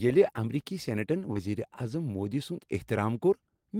ییٚلہ امریکی سینیٹن وزیر اعظم مودی سنٛد احترام کوٚر،